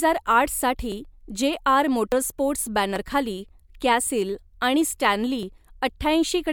हजार आठ साठी जे. आर. मोटरस्पोर्ट्स बॅनर खाली कॅसील आणि स्टॅन्ली अठ्ठ्याऐंशी